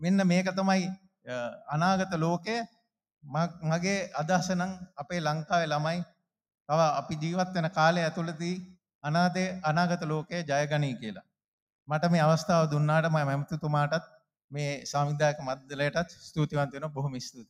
මෙන්න මේක තමයි අනාගත ලෝකය මගේ අදහස නම් අපේ ලංකාවේ ළමයි තව අපි ජීවත් වෙන කාලය ඇතුළතදී අනාදේ අනාගත ලෝකය ජයගනී කියලා. මට මේ අවස්ථාව දුන්නාට මම ඇමතිතුමාටත් මේ සංවිධායක මණ්ඩලයටත් ස්තුතිවන්ත වෙනවා බොහොම ස්තුතියි.